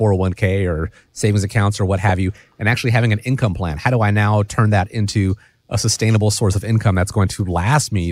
401k or savings accounts or what have you, and actually having an income plan. How do I now turn that into a sustainable source of income that's going to last me